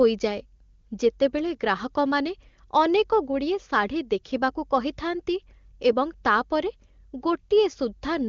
ହୋଇଯାଏ, ଯେତେବେଳେ ଗ୍ରାହକମାନେ ଅନେକଗୁଡ଼ିଏ ଶାଢ଼ୀ ଦେଖିବାକୁ କହିଥାନ୍ତି, ଏବଂ ତା' ପରେ ଗୋଟିଏ ସୁଦ୍ଧା